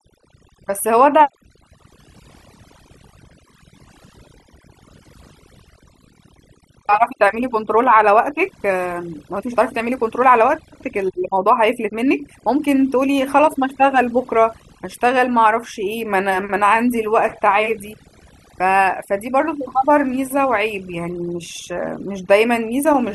بس هو ده تعرفي تعملي كنترول على وقتك آم، لو انت مش هتعرفي تعملي كنترول على وقتك الموضوع هيفلت منك ممكن تقولي خلاص ما اشتغل بكره ما اشتغل ما اعرفش ايه ما انا ما انا عندي الوقت عادي ف... فدي برضو تعتبر ميزه وعيب يعني مش مش دايما ميزه ومش